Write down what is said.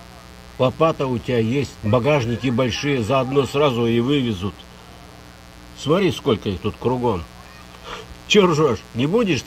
Лопата у тебя есть, багажники большие, заодно сразу и вывезут. Смотри, сколько их тут кругом. Че ржешь, не будешь